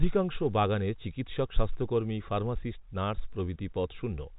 অধিকাংশ বাগানে চিকিৎসক স্বাস্থ্যকর্মী ফার্মাসিস্ট নার্স প্রভৃতি পদ শূন্য